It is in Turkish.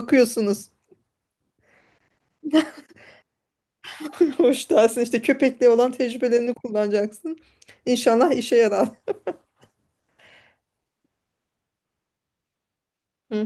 bakıyorsunuz. Hoş dersin işte köpekle olan tecrübelerini kullanacaksın. İnşallah işe yarar. Hı